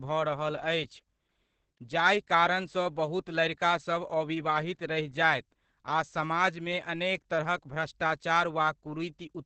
भऽ रहल अछि, जाहि कारणसँ बहुत लड़िकासभ अविवाहित रहि जायत आ समाजमे अनेक तरहक भ्रष्टाचार वा कुरीति